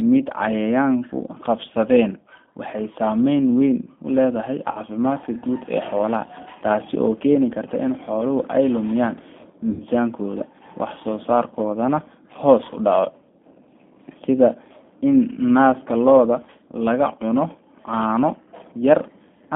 mid cayayaanku qabsadeen, waxay saamayn weyn ku leedahay caafimaadka guud ee xoolaha, taasoo keeni karta in xooluhu ay lumiyaan miisaankooda, wax soosaarkoodana hoos u dhaco, sida in naaska lo’da laga cuno caano yar